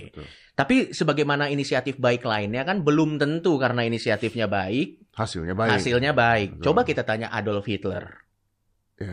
Oke. Betul. Tapi sebagaimana inisiatif baik lainnya kan belum tentu karena inisiatifnya baik, hasilnya baik. Hasilnya baik. Betul. Coba kita tanya Adolf Hitler. Ya.